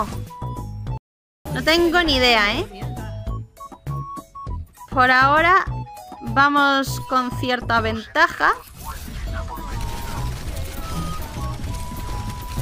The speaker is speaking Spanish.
No tengo ni idea, ¿eh? Por ahora vamos con cierta ventaja.